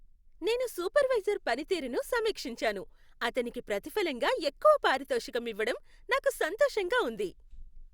నేను సూపర్వైజర్ పనితీరును సమీక్షించాను, అతనికి ప్రతిఫలంగా ఎక్కువ పారితోషకం ఇవ్వడం నాకు సంతోషంగా ఉంది.